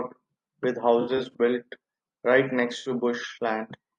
with houses built right next bushland.